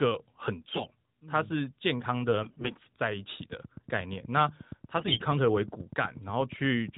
个很重，它是健康的 mix 在一起的概念。那它是以 counter 为骨干，然后去就